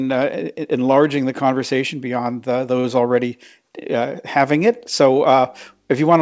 uh, enlarging the conversation beyond the, those already uh, having it. So uh, if you want